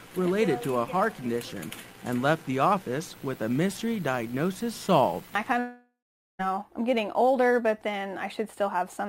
related to a heart condition and left the office with a mystery diagnosis solved. I kind know, I'm getting older, but then I should still have some